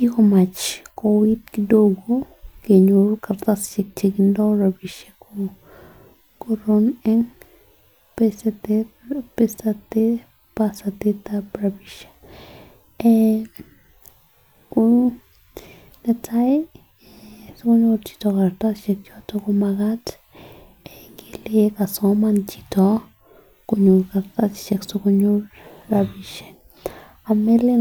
Kikomach kouuit kidogo en baetab rabisiek netai sigonyor chito kartasisiek choto komagat ingele kosoman chito konyor kartasisiek ameelen